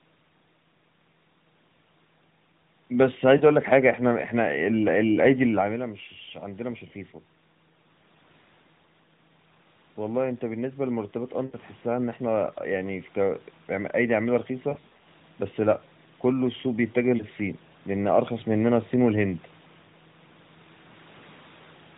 بس عايز اقول لك حاجه احنا احنا ال- الايدي اللي عاملها مش عندنا مش رخيصه والله انت بالنسبه للمرتبات اه انت تحسها ان احنا يعني في ك... يعني ايدي عاملها رخيصه بس لا كله السوق بيتجه للصين لان ارخص مننا الصين والهند